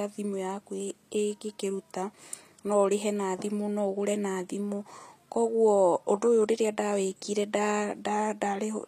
thimũ yaku ĩngĩkĩruta, no ũrĩhe na thimũ no ũgũre na thimũ. Kwoguo ũndũ ũyũ rĩrĩa ndawĩkire